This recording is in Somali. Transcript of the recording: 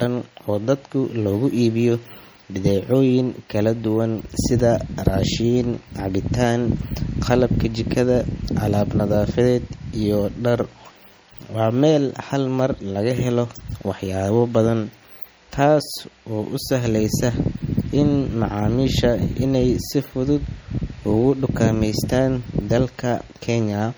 oo dadka loogu iibiyo badeecooyin kala duwan sida raashin, cabitaan, qalabka jikada, alaab nadaafadeed, iyo dhar. Waa meel hal mar laga helo waxyaabo badan, taas oo u sahleysa macaamiisha inay si fudud uga dukaameystaan. Dalka Kenya